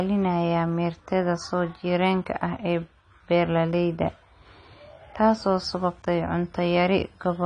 galinayaa meertada soo jireenka ah ee beeralayda, taasoo sababtay cunto yari